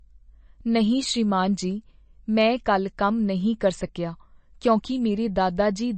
ਨਹੀਂ ਸ੍ਰੀਮਾਨ ਜੀ, ਮੈਂ ਕੱਲ੍ਹ ਕੰਮ ਨਹੀਂ ਕਰ ਸਕੀਆ ਕਿਉਂਕਿ ਮੇਰੇ ਦਾਦਾ ਜੀ